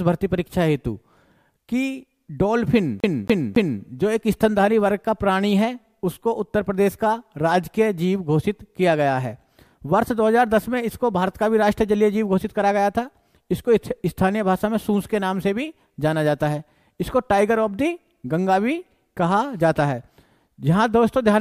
भर्ती परीक्षा हेतु कि डॉल्फिन जो एक स्तनधारी वर्ग का प्राणी है उसको उत्तर प्रदेश का राजकीय जीव घोषित किया गया है वर्ष 2010 में इसको भारत का भी राष्ट्रीय जलीय जीव घोषित करा गया था इसको स्थानीय भाषा में सूस के नाम से भी जाना जाता है इसको टाइगर ऑफ दी गंगा भी कहा जाता है यहाँ दोस्तों ध्यान